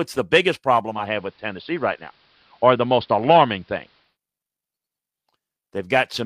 what's the biggest problem I have with Tennessee right now are the most alarming thing. They've got some